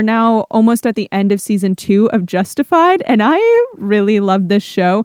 now almost at the end of season two of Justified, and I really love this show.